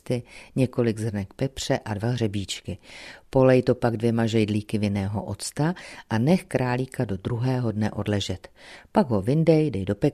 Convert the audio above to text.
několik zrnek pepře a dva hřebíčky. Polej to pak dvěma žejdlíky vinného octa a nech králíka do druhého dne odležet. Pak ho vyndej, dej do